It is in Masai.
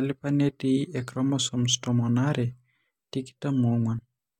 netii enchromosome tomon aare tikitam oong'uan.